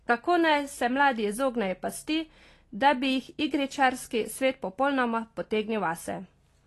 Kako naj se mladi izognejo pasti, da bi jih igričarski svet popolnoma potegnil vase?